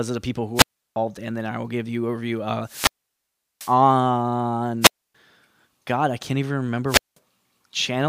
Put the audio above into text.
of the people who involved. And then I will give you a review of on. God, I can't even remember channel